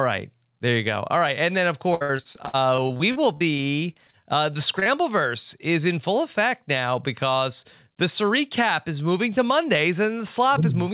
right. There you go. All right. And then, of course, uh, we will be. Uh, the Scrambleverse is in full effect now because the Suri Cap is moving to Mondays and the Slop is mm. moving